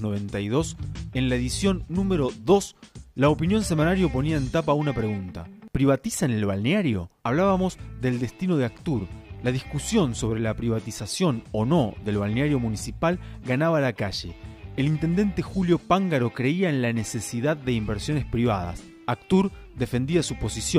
1992, en la edición número 2, la opinión semanario ponía en tapa una pregunta. ¿Privatizan el balneario? Hablábamos del destino de Actur. La discusión sobre la privatización o no del balneario municipal ganaba la calle. El intendente Julio Pángaro creía en la necesidad de inversiones privadas Actur defendía su posición,